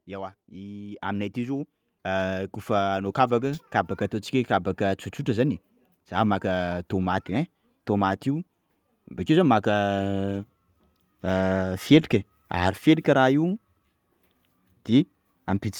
Ewa aminay aty zao: kôfa hanao kabaka, kabaka ataontsika hoe kabaka tsotsotra zany e! za maka tomate ein, tomate io, bakeo za maka felika e! aharo felika raha io, de ampitsika